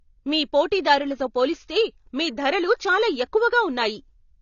మీ పోటీదారులతో పోలిస్తే మీ ధరలు చాలా ఎక్కువగా ఉన్నాయి.